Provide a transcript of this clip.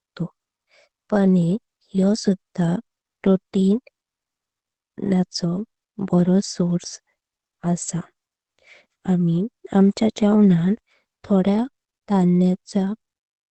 शकतोपनीर यो। सुध्हा प्रोटीइन आणि फायबर। असलोलो एक बारो प्रॉडक्ट आमी आमच्य। जेवणांत थोड्य धान्याचा